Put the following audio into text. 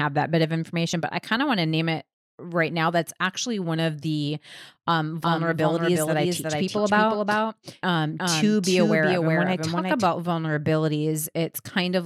have that bit of information, but I kind of want to name it right now. That's actually one of the um, vulnerabilities that I teach people about um, to be aware of. And when I talk about vulnerabilities, it's kind of